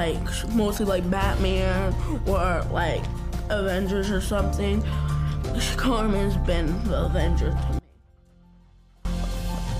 like mostly like Batman or like Avengers or something. Carmen's been the Avenger to